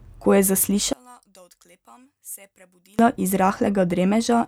Ko je zaslišala, da odklepam, se je prebudila iz rahlega dremeža